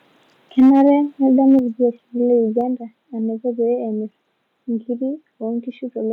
Kenare nedamu ilbiasharani le Uganda enaiko pee emirr nkiri oo nkishu